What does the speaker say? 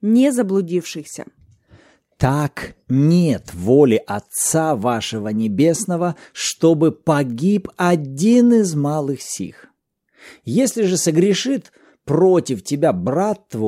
не заблудившихся. Так нет воли Отца вашего Небесного, чтобы погиб один из малых сих. Если же согрешит против тебя брат